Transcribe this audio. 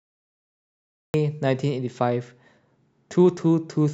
twenty May nineteen eighty five two two two